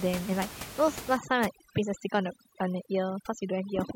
them and like those last time like paste the sticker on the on the ear cause you don't have ear